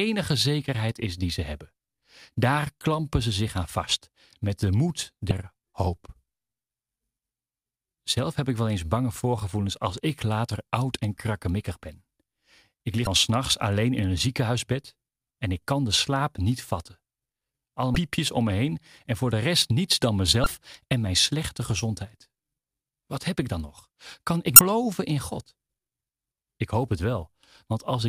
enige zekerheid is die ze hebben. Daar klampen ze zich aan vast, met de moed der hoop. Zelf heb ik wel eens bange voorgevoelens als ik later oud en krakkemikkig ben. Ik lig dan s'nachts alleen in een ziekenhuisbed en ik kan de slaap niet vatten. Allemaal piepjes om me heen en voor de rest niets dan mezelf en mijn slechte gezondheid. Wat heb ik dan nog? Kan ik geloven in God? Ik hoop het wel, want als